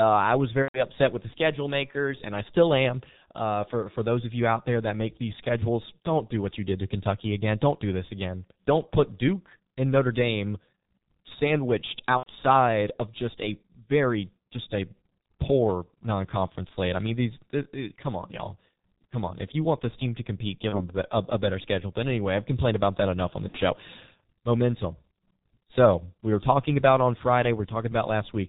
uh, I was very upset with the schedule makers, and I still am. Uh, for, for those of you out there that make these schedules, don't do what you did to Kentucky again. Don't do this again. Don't put Duke and Notre Dame sandwiched outside of just a very just a poor non-conference slate. I mean, these this, it, come on, y'all. Come on. If you want this team to compete, give a, a, a better schedule. But anyway, I've complained about that enough on this show. Momentum. So, we were talking about on Friday, we are talking about last week,